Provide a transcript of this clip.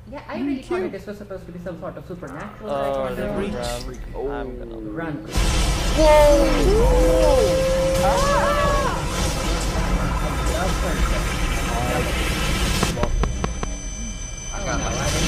Yeah, I really thought it this was supposed to be some sort of supernatural. Oh, the Oh. I'm gonna run. Whoa! Whoa! Ah! I got like oh,